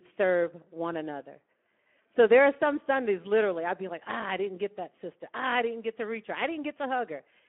serve one another. So there are some Sundays, literally, I'd be like, ah, I didn't get that sister. Ah, I didn't get to reach her. I didn't get to hug her.